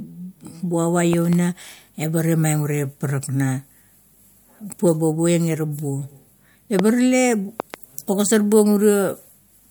buava louna, eba temaieng ure paparak ga poieng ira buo. Leba rale ogasar buong uro